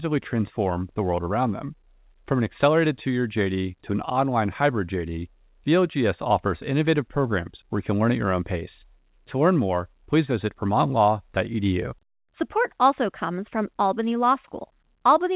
transform the world around them. From an accelerated two year JD to an online hybrid JD, VLGS offers innovative programs where you can learn at your own pace. To learn more, please visit vermontlaw.edu. Support also comes from Albany Law School. Albany